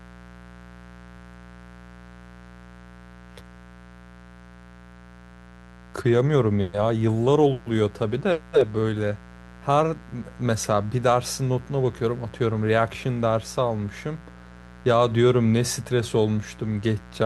Kıyamıyorum ya. Yıllar oluyor tabii de böyle. Her mesela bir dersin notuna bakıyorum. Atıyorum reaction dersi almışım. Ya diyorum ne stres olmuştum. Geçeceğim